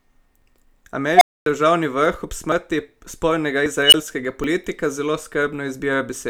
Ameriški državni vrh ob smrti spornega izraelskega politika zelo skrbno izbira